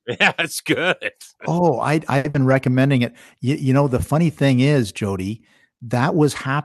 Yeah, it's good. oh, I, I've been recommending it. You, you know, the funny thing is, Jodie, that was